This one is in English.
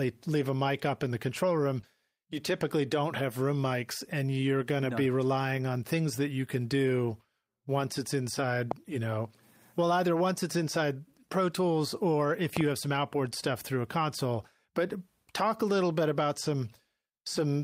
leave a mic up in the control room, you typically don't have room mics and you're going to no. be relying on things that you can do once it's inside, you know, well, either once it's inside Pro Tools or if you have some outboard stuff through a console. But talk a little bit about some some